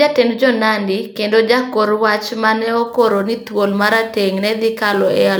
jatend Jo-Nandi kendo jakor wach ma ne okoro ni thuol ma rateng' ne dhi kalo e